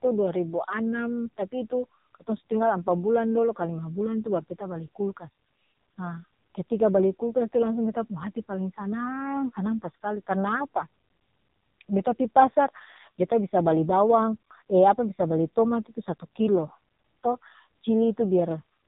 dua ribu anam, tapi itu katong su tinggal ampa bulan dolo kaa lima bulan tu baru beta bali kulkas, haa ketika bali kulkas tu langsung beta pung hati paleng sanaaanngg, sanang paskali karna apa? Beta pi pasar, beta bisa bali bawang bisa bali tomat itu satu kilo, to cili tu biar